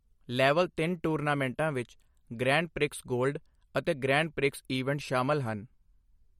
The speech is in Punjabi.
ਲੈਵਲ ਤਿੰਨ ਟੂਰਨਾਮੈਂਟਾਂ ਵਿੱਚ ਗਰੈਂਡ ਪ੍ਰਿਕਸ ਗੋਲਡ ਅਤੇ ਗਰੈਂਡ ਪ੍ਰਿਕਸ ਈਵੈਂਟ ਸ਼ਾਮਲ ਹਨ।